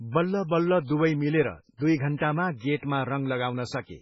बल्ल बल्ल दुवै मिलेर दुई घन्टामा गेटमा रङ लगाउन सके।